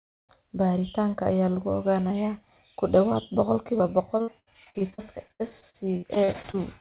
Baaritaankan ayaa lagu ogaanayaa ku dhawaad ​ boqolkibo boqol kiisaska SCA2.